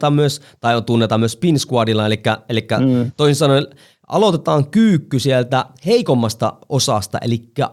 myös, tai on tunnetaan myös Pin Squadilla, eli, eli mm. toisin sanoen aloitetaan kyykky sieltä heikommasta osasta, eli